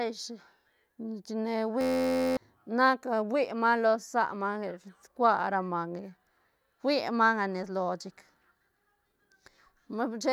ish chine hui nac fui manga losa manga que chic bcua ra manga ish fuit manga nes loa chic pe